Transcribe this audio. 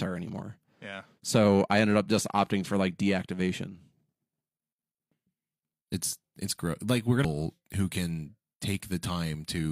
are anymore. Yeah. So I ended up just opting for like deactivation. It's it's gross. Like we're gonna people who can take the time to,